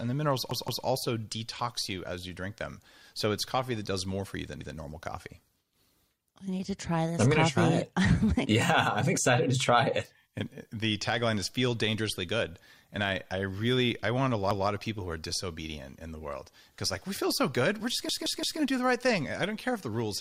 and the minerals also detox you as you drink them. So it's coffee that does more for you than normal coffee. I need to try this. I'm going to try it. like, yeah, I'm excited to try it and the tagline is feel dangerously good and i i really i want a lot of people who are disobedient in the world because like we feel so good we're just going to do the right thing i don't care if the rules